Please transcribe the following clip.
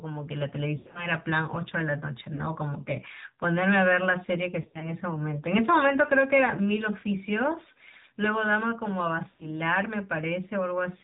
como que la televisión era plan 8 de la noche, ¿no? Como que ponerme a ver la serie que está en ese momento. En ese momento creo que era Mil Oficios. Luego daba como a vacilar, me parece, o algo